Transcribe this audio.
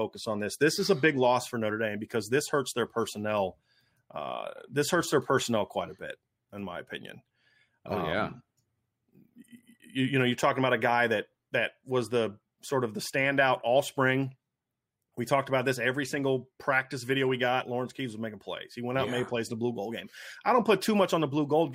focus on this. This is a big loss for Notre Dame because this hurts their personnel. Uh, this hurts their personnel quite a bit, in my opinion. Oh um, yeah. You, you know, you're talking about a guy that that was the sort of the standout all spring we talked about this every single practice video we got. Lawrence Keys was making plays. He went out yeah. and made plays in the blue gold game. I don't put too much on the blue gold